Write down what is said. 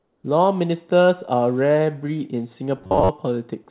Law Ministers are a rare breed in Singapore politics